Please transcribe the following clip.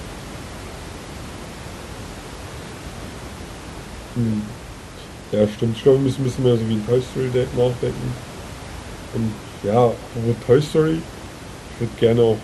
Hm. Ja, stimmt. Ich glaube, wir müssen ein bisschen mehr so wie in Toy Story denk- nachdenken. Und ja, apropos Toy Story. Ich würde gerne auch